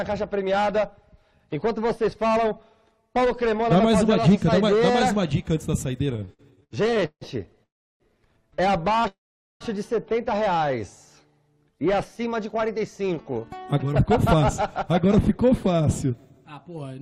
caixa premiada? Enquanto vocês falam, Paulo Cremona dá mais uma dica, dá, dá mais uma dica antes da saideira. Gente, é abaixo de 70 reais e acima de 45. Agora ficou fácil. Agora ficou fácil. Ah, porra,